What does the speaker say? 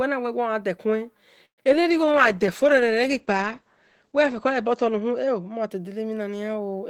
wifeko ghayobo tuluhum moyantede lemhieni oh